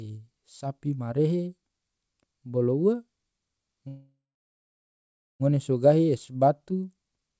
sapi ma rehe. bolo ua, ngone so gahi es batu